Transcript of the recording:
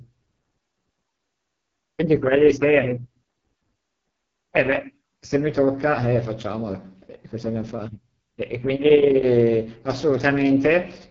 Quindi quelli seri. Eh beh, se mi tocca, eh, facciamolo, Eh, cosa dobbiamo fare? E, e quindi eh, assolutamente,